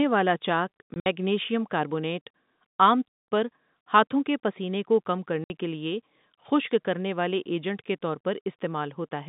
والا chalk magnesium carbonate عام پر ہاتھوں کے پسینے کو کم کرنے کے لیے خشک کرنے والے ایجنٹ کے طور پر استعمال ہوتا